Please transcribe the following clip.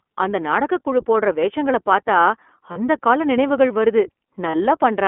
அந்த நாடகக் குழு போடற வேஷங்கள பாத்தா அந்த கால நினைவுகள் வருது. நல்லா